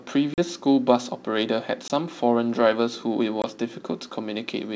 previous school bus operator had some foreign drivers who it was difficult to communicate